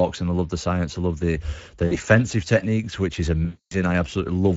boxing. I love the science. I love the the defensive techniques, which is amazing. I absolutely love